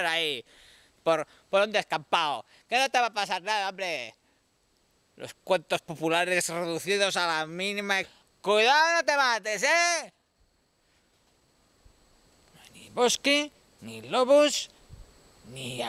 ahí, por, por un descampado, que no te va a pasar nada, hombre. Los cuentos populares reducidos a la mínima ¡Cuidado, no te mates, eh! bosque, ni lobos, ni